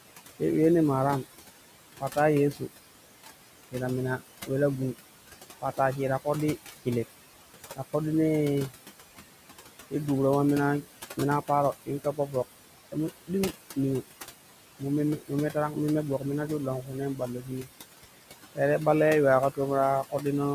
ye ye ne maaran pattan yesho ti ta mina ule ta gun potta shi ta ƙoɗɗi shilib ta ƙoɗɗi ne ye ye gub roma mina parao in shuppo ya mo ding niya :me-mi-mi-mo-me-tarang mome gogmimaju” longkuna in ɓallo shinii terei ɓalla ye yuula toom ta ƙoɗɗini